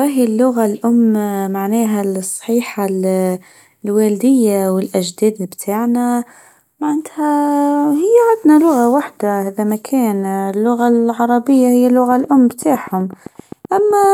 راهي اللغه الام معناها الصحيحه الوالديه والاجداد بتاعنا معناتها هي عندنا لغه واحده هذا مكان اللغه العربيه هي اللغه الام بتاعهم اما